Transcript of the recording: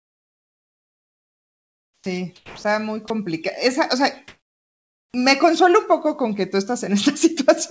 Sí, está muy complicado. o sea, me consuelo un poco con que tú estás en esta situación,